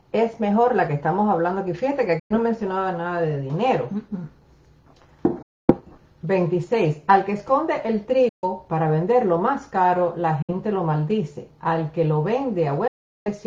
es mejor la que estamos hablando aquí. Fíjate que aquí mencionaba nada de dinero. 26. Al que esconde el trigo para venderlo más caro, la gente lo maldice. Al que lo vende a buen precio,